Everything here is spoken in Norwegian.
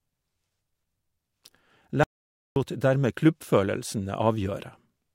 lot dermed klubbfølelsene avgjøre.